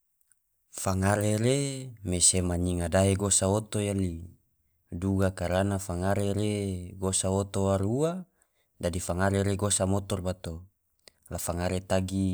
Fangare re me sema nyiga dahe gosa oto yali, duga karana fangare re gosa oto waro ua dadi fangare gosa motor bato, la fangare tagi